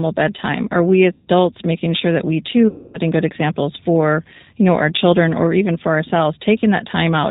bedtime? Are we as adults making sure that we too setting good examples for, you know, our children or even for ourselves, taking that time out,